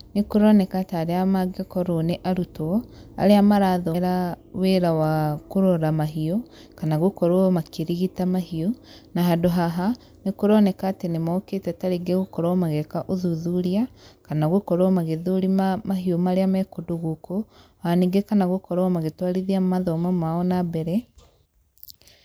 nĩ kũroneka ta arĩa mangĩkorwo nĩ arutwo, arĩa marathomera wĩra wa kũrora mahiũ, kana gũkorwo makĩrigita mahiũ. Na handũ haha, nĩ kũroneka atĩ nĩ mokĩte tarĩngĩ gũkorwo magĩka ũthuthuria, kana gũkorwo magĩthũrima mahiũ marĩa me kũndũ gũkũ. Ona ningĩ kana gũkorwo magĩtwarithia mathomo mao na mbere,